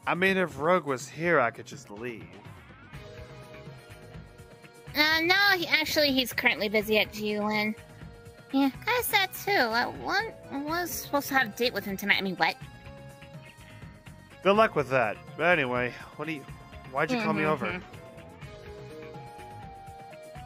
I mean, if Rogue was here, I could just leave. Uh, no, he, actually, he's currently busy at GUN. Yeah, kinda sad too. I one was supposed to have a date with him tonight. I mean, what? Good luck with that. But anyway, what do you? Why'd you mm -hmm. call me over? Mm-hmm.